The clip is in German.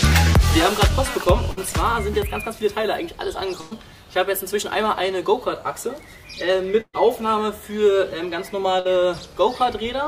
Teile eigentlich alles angekommen. Ich habe jetzt inzwischen einmal eine Go-Kart-Achse äh, mit Aufnahme für ähm, ganz normale Go-Kart-Räder.